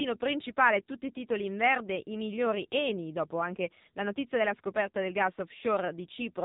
principale tutti i titoli in verde, i migliori Eni, dopo anche anche la notizia della scoperta del gas offshore di Cipro